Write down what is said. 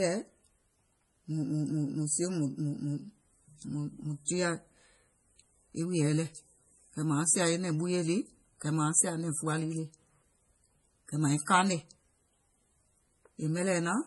ɓɛ̀ɛ mùŋ tieɛ̀, e wùìyè lii, kɛ̀ mȧaŋ sìà e nɛ̀ŋ ɓuuyè lii kɛ̀ mȧaŋ sìà e nɛ̀ŋ fua lii le, kɛ̀ mȧiŋ kaanè, è mɛlɛ̀ɛ̀ naàŋ